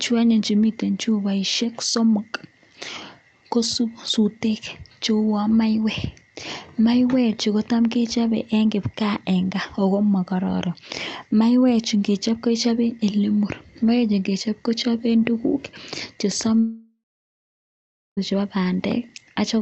anyun chemiten chuboishek somok ko sutek cheuwon maiywek, maiywechu kotam kechobe en kipkaa en gaa ago mogororon. Maiywechu ngechob, kechoben ele mur, kichoben tuguk chesomis chebo bandek ak kityo